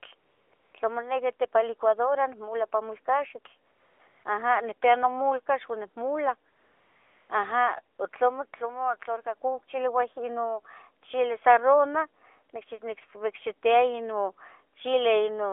tlamo nicniqui ipan licuadora nicmola ipan molcaxitl, aja nicpia nomolcaxitl ompa nicmulah aja, o tlamo, tlamo chile sarrona nicvicxitiah